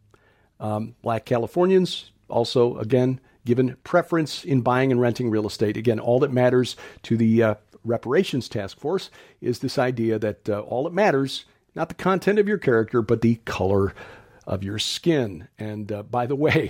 Um, black Californians also, again, given preference in buying and renting real estate. Again, all that matters to the uh, reparations task force is this idea that uh, all that matters, not the content of your character, but the color of your skin. And uh, by the way,